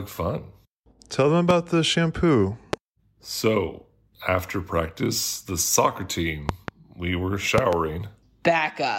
fun. Tell them about the shampoo. So, after practice, the soccer team, we were showering. Back